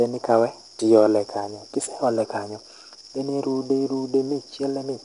then ikawe to iole kanyo. Kiseole kanyo, irude irude michiele